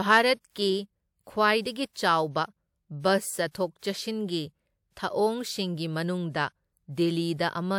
ꯚꯥꯔꯠꯀꯤ ꯈ꯭ꯋꯥꯏꯗꯒꯤ ꯆꯥꯎꯕ ꯕꯁ ꯆꯠꯊꯣꯛ ꯆꯠꯁꯤꯟꯒꯤ ꯊꯑꯣꯡꯁꯤꯡꯒꯤ ꯃꯅꯨꯡꯗ ꯗꯤꯜꯂꯤꯗ ꯑꯃ